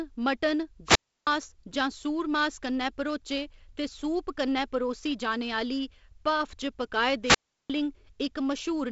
mutton, गौमास जां सूरमास कन्नै भरोचे ते सूप कन्नै परोसी जाने आह्‌ली भाफ च पकाए डंपलिंग इक मश्हूर